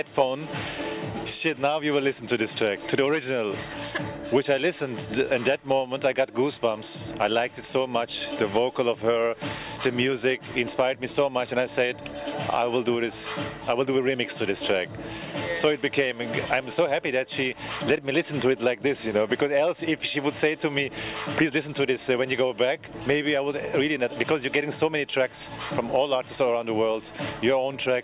headphone. Shit, now you will listen to this track, to the original, which I listened. And that moment I got goosebumps. I liked it so much, the vocal of her, the music inspired me so much, and I said, I will do this. I will do a remix to this track. So it became. I'm so happy that she let me listen to it like this, you know, because else if she would say to me, please listen to this uh, when you go back, maybe I would really not. Because you're getting so many tracks from all artists around the world, your own tracks,